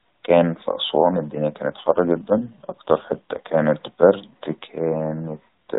كان في أصوان الدنيا كانت حر جدن أكتر حتة كانت برد كانت